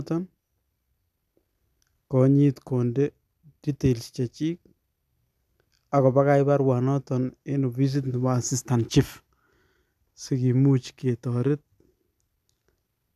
yoton, konyit konde details chechik, akokobakach baruanoton en ofisit nebo assistant chief, sikimuch ketoret